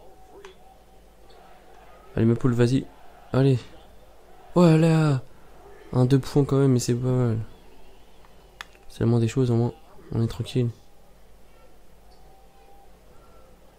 Allez, ma poule, vas-y. Allez. là Un deux points quand même, mais c'est pas mal. C'est des choses, au moins. On est tranquille.